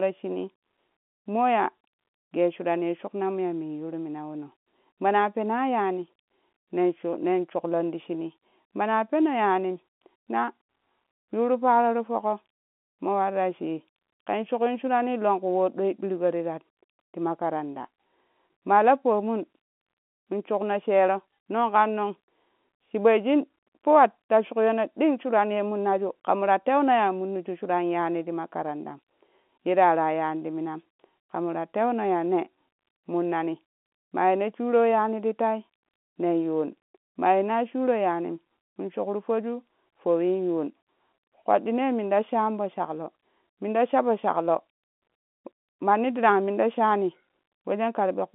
ta shunii moo yaa ge shuran ye shukmamu yamu yi ri mina wono mana pena yani nen shuk nen shuklendi shunii mana peno yanim naa yuru paro ti toƙo mo waru ra shii ƙan shukin shuranii lon ku wo ɗoi birgo tira ti makarande ma laa pomun in shukno shero nong kan nong chiboi shin fuwat ta shuk yono ɗing shuran ye muna ju ƙamota teuno ya mun nuju shuran yani ti makaratam ye rara yaniti minam kamora teume ya nee munnani mayene shuro yani ti tai nen yun ma yena shuro yanim in shuki ti tooju fowi n yun ƙodɗine minta shan po shaklo minta shapo shaklo manni darahi minta shani wejan karfe